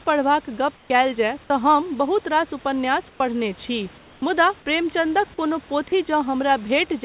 पढ़बाक गप कयल जाय तँ हम बहुत रास उपन्यास पढ़ने छी मुदा प्रेमचन्दक कोनो पोथी जँ हमरा भेटि